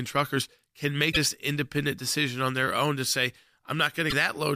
truckers can make this independent decision on their own to say, I'm not going that load